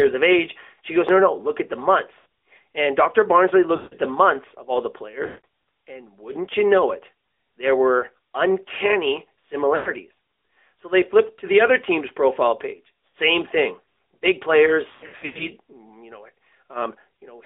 years of age. She goes, No, no, look at the months. And Dr. Barnsley looked months of all the players, and wouldn't you know it, there were uncanny similarities. So they flipped to the other team's profile page. Same thing. Big players, six feet, you know, um, you know,